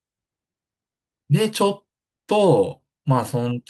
で、ちょっと、まあ、その